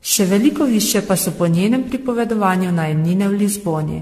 Še veliko višje pa so po njenem pripovedovanju najemnine v Lizboni.